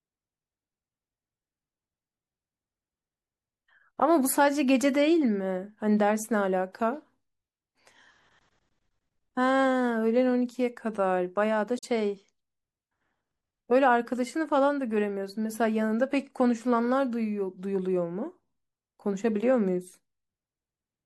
Ama bu sadece gece değil mi? Hani ders ne alaka? Ha, öğlen on ikiye kadar. Bayağı da şey. Böyle arkadaşını falan da göremiyorsun. Mesela yanında peki konuşulanlar duyuyor, duyuluyor mu? Konuşabiliyor muyuz?